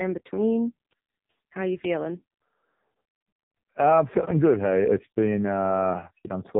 in between? How are you feeling? Uh, I'm feeling good. Hey, it's been uh, you know I'm 12